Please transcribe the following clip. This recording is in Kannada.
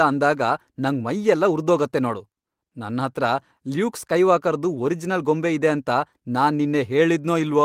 ಅಂದಾಗ ನಂಗ್ ಮೈಯೆಲ್ಲ ಉರ್ದೋಗತ್ತೆ ನೋಡು. ನನ್ಹತ್ರ ಲ್ಯೂಕ್ ಸ್ಕೈವಾಕರ್ದು ಒರಿಜಿನಲ್ ಗೊಂಬೆ ಇದೆ ಅಂತ ನಾನ್ ನಿನ್ನೆ ಹೇಳಿದ್ನೋ ಇಲ್ವೋ?